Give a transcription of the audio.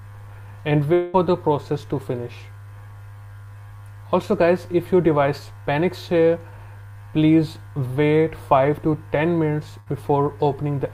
and for the process to finish also guys if your device panics here please wait 5 to 10 minutes before opening the